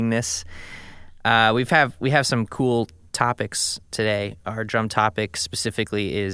winningness. Uh, we've have we have some cool topics today. Our drum topic specifically